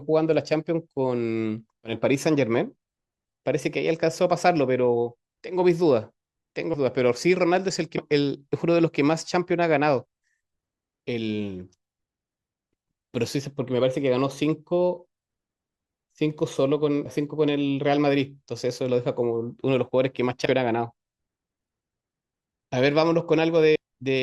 jugando la Champions con, el Paris Saint-Germain, parece que ahí alcanzó a pasarlo, pero tengo mis dudas, tengo dudas. Pero sí, Ronaldo es, el que, ma- el, es uno de los que más Champions ha ganado. El, pero sí, es porque me parece que ganó cinco, cinco solo con, cinco con el Real Madrid. Entonces eso lo deja como uno de los jugadores que más Champions ha ganado. A ver, vámonos con algo de, de-